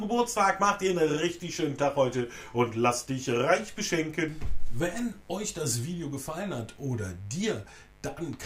Geburtstag. Mach dir einen richtig schönen Tag heute und lass dich reich beschenken. Wenn euch das Video gefallen hat oder dir dann